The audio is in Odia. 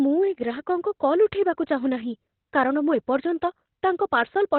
ମୁଁ ଏ ଗ୍ରାହକଙ୍କ କଲ୍ ଉଠେଇବାକୁ ଚାହୁଁନାହିଁ, କାରଣ ମୁଁ ଏ ପର୍ଯ୍ୟନ୍ତ ତାଙ୍କ ପାର୍ସଲ୍